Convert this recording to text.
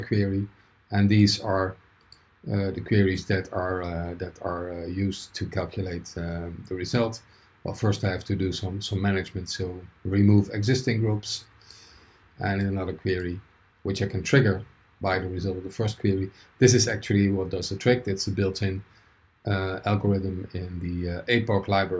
query, and these are uh, the queries that are uh, that are uh, used to calculate um, the result. Well, first I have to do some some management, so remove existing groups, and another query which I can trigger by the result of the first query. This is actually what does the trick. It's a built-in uh, algorithm in the uh, APOC library.